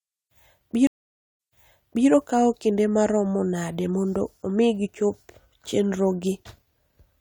biro kawo kinde maromo nade mondo omi gichop chenrogi?